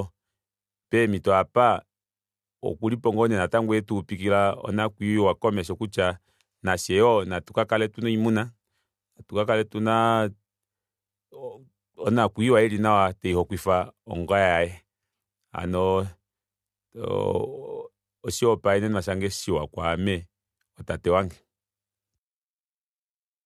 peemito aapa okulipo ngoo nee natango etuupikila onakwiiwa komesho kutya nafye yoo natukakale tuna oimuna tukakale tuna onakwiiwa ili nawa taihokwifa onga yaye hano oo oshihopaenenwa shange shiwa kwaame otate wange